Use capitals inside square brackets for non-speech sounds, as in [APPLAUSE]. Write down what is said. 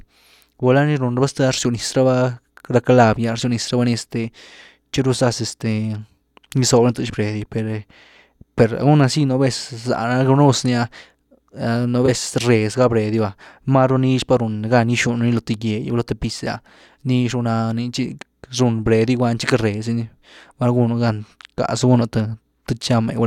gulá ni runraba ztë’ah rzyw niz raba ra calav gy’a rzyw niz rabá ni este tchi ru zaz este [HESITATION] gysob raba ni tëx bred per-per aun asi nú vez za run gus ni ah, nú vez rez gá bred gy va, máru nix pa run ga gyxunu ni lo th gýe’gy gulá th piz’e ah nix ru nani tchi run bred gy guand tchi queity réz dini, val gúnu gan rckazu gunu th cham’e